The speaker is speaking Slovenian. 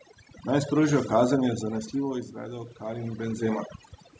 Najstrožjo kazen je zanesljivo izvedel Karim Benzema.